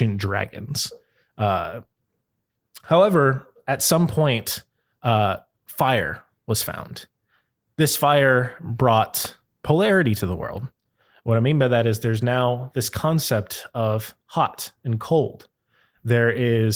dragons. Uh, however, at some point, uh, fire was found. This fire brought polarity to the world what I mean by that is there's now this concept of hot and cold, there is